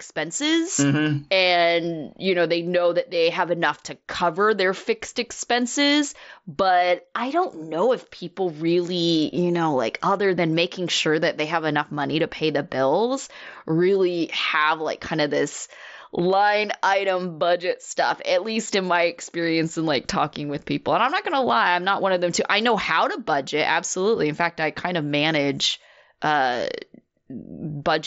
expenses, mm-hmm. and you know they know that they have enough to cover their fixed expenses. But I don't know if people really, you know, like other than making sure that they have enough money to pay the bills, really have like kind of this line item budget stuff, at least in my experience in like talking with people. And I'm not going to lie, I'm not one of them too. I know how to budget, absolutely. In fact, I kind of manage uh, budgets